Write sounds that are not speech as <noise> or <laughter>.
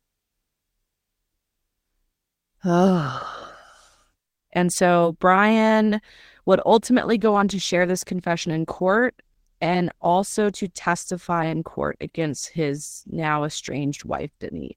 <sighs> and so Brian would ultimately go on to share this confession in court and also to testify in court against his now estranged wife, Denise.